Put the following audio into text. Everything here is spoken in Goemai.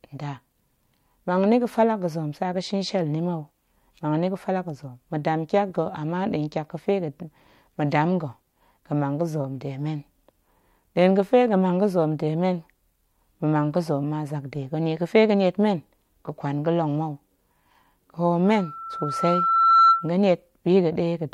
mang ni ga̱ fallak ga̱zoom tsa ga̱ shinshiel nni mou, mang ni ga̱ fallak ga̱zoom, ma̱dam tyak ga̱ ama nɗa̱a̱n tyak ga̱fe ma̱dam nga̱, ga̱ mang ga̱zoom de men, nɗa̱a̱n ga̱fe ga̱mang ga̱zoom de men, ma̱ mang ga̱zoom ma zak de ga̱ nnie ga̱fe ga̱niet men ga̱kwan ga̱long mou, hoom men sosei ga̱niet biga̱ ɗe